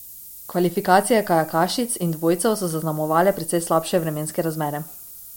Kvalifikacije kajakašic in dvojcev so zaznamovale precej slabše vremenske razmere.